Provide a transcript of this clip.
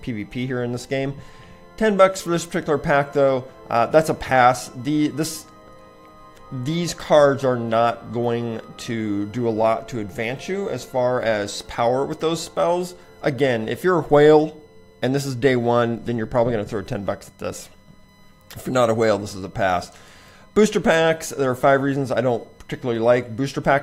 PvP here in this game. 10 bucks for this particular pack though. Uh, that's a pass. The this these cards are not going to do a lot to advance you as far as power with those spells. Again, if you're a whale and this is day one, then you're probably going to throw 10 bucks at this. If you're not a whale, this is a pass. Booster packs, there are five reasons I don't particularly like booster packs